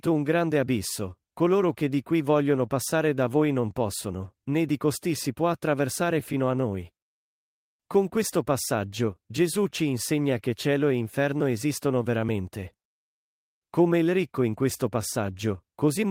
un grande abisso, Coloro che di qui vogliono passare da voi non possono, né di costì si può attraversare fino a noi. Con questo passaggio, Gesù ci insegna che cielo e inferno esistono veramente. Come il ricco in questo passaggio, così